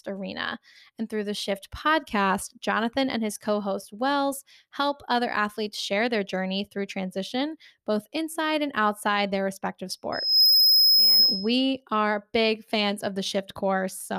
arena. And through the Shift podcast, Jonathan and his co host Wells help other athletes share their journey through transition, both inside and outside their respective sport. And we are big fans of the shift course. So